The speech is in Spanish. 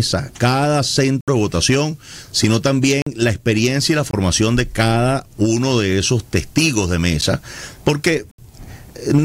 mesa, cada centro de votación, sino también la experiencia y la formación de cada uno de esos testigos de mesa, porque